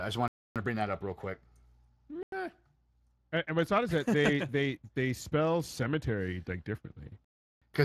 I just want to bring that up real quick. Meh. And, and what's odd is that they they they spell cemetery like differently because